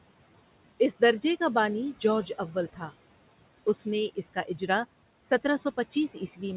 اس درجے کا بانی جارج اول تھا، اس نے اس کا اجرا سترہ سو پچیس عیسوی